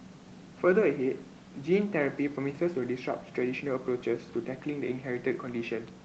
further ahead gene therapy promises to disrupt traditional approaches to tackling the inherited condition